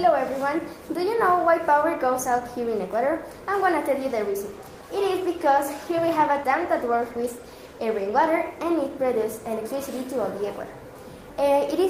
Hello, everyone. Do you know why power goes out here in Ecuador? I'm gonna tell you the reason. It is because here we have a dam that works with uh, rainwater, and it produces electricity to all the Ecuador. Uh, it is